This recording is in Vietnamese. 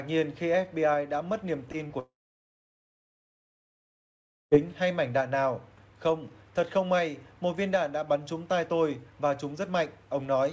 nhiên khi FBI đã mất niềm tin của kính hay mảnh đạn nào. Không, thật không may, một viên đạn đã bắn trúng tai tôi và chúng rất mạnh, ông nói.